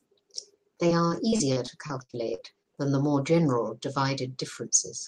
They are easier to calculate than the more general divided differences.